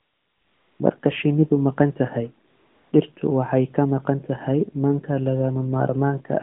Marka shinnidu maqan tahay, dhirtu waxay ka maqan tahay manka lagama maarmaanka